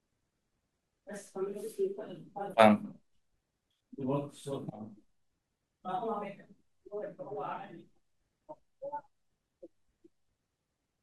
فاهم